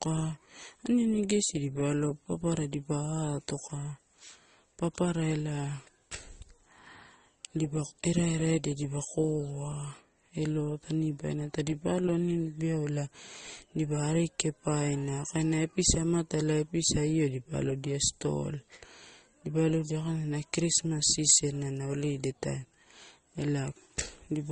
atoka, aniani gesi dipa aloa. Papara dipa atoka, papara ela dipa era, era edia, dipa koa. Elo tanibainala, tadipa aloa ani ani beau ela dipa ari kepaina, kaina episa mata ela episa io dipa aloidia stole, dipa allodia kaina na kristmas season na, na holiday taim ela dipa